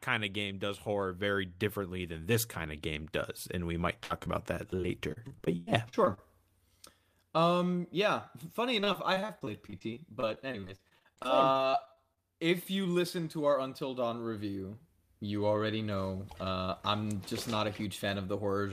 kind of game does horror very differently than this kind of game does. And we might talk about that later. But yeah. Sure. Um, yeah. Funny enough, I have played PT, but anyways. Uh, if you listen to our Until Dawn review, you already know uh, I'm just not a huge fan of the horror